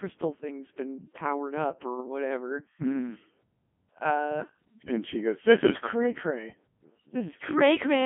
crystal thing's been powered up or whatever." uh and she goes, "This is cray cray." This is cray